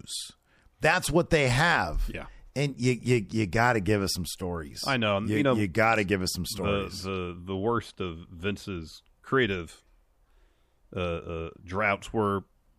That's what they have. Yeah. And you you, you got to give us some stories. I know. You, you know. You got to give us some stories. The, the, the worst of Vince's creative uh, uh, droughts were